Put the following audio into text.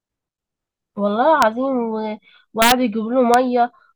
والله العظيم و... وقعدوا يجيبوا له ميه